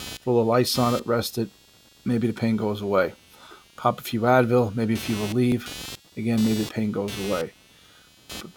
Throw a little ice on it, rest it. Maybe the pain goes away. Pop a few Advil, maybe a few Aleve. Again, maybe the pain goes away